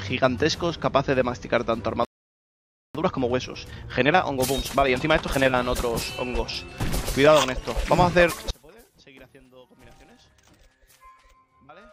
gigantescos capaces de masticar tanto armaduras como huesos. Genera hongo booms. Vale, y encima de estos generan otros hongos. Cuidado con esto. Vamos a hacer... ¿Se puede seguir haciendo combinaciones? Vale.